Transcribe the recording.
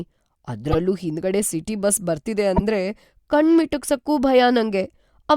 ಅದ್ರಲ್ಲೂ ಹಿಂದ್ಗಡೆ city bus ಬರ್ತಿದೆ ಅಂದ್ರೆ ಕಣ್ ಮಿಟುಕ್ಸಕ್ಕೂ ಭಯ ನಂಗೆ.